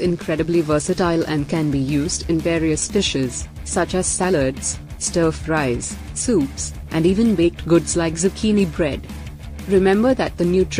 incredibly versatile and can be used in various dishes, such as salads, stir fries, soups, and even baked goods like zucchini bread. Remember that the